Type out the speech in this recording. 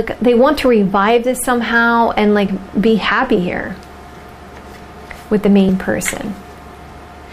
like, they want to revive this somehow and, like, be happy here with the main person